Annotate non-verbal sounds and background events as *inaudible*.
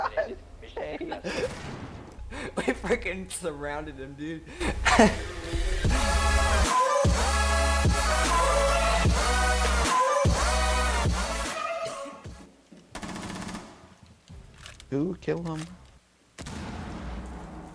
What the? *laughs* we freaking surrounded him, dude. *laughs* Who killed him?